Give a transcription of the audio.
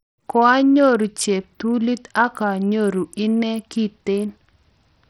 Koanyuru cheptulit ak anyoru inee kitten.